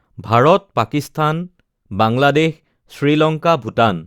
Bharat, Pakistan, Bangladesh, Sri Lanka, Bhutan